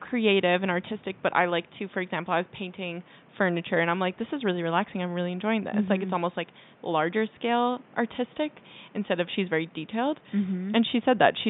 creative and artistic, but I like to for example, I was painting furniture and I'm like this is really relaxing. I'm really enjoying this. Mm-hmm. Like it's mm-hmm. almost like larger scale artistic instead of she's very detailed. Mm-hmm. And she said that. She